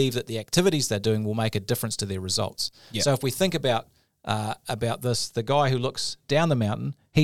that the activities they're doing will make a difference to their results. Yeah. So if we think about uh, about this, the guy who looks down the mountain, he